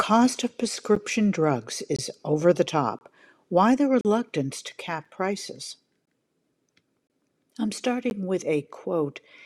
Cost of Prescription Drugs is Over the Top Why the Reluctance to Cap Prices. I'm starting with a quote